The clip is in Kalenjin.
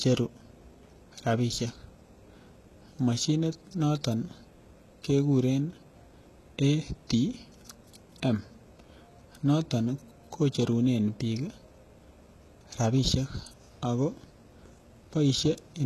icheru rabishek, moshinishek niton kekuren ATM niton kocherunen bik kii rabishek ako boishet